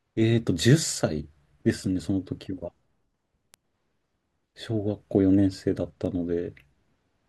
えっと、10歳ですね、その時は。小学校4年生だったので、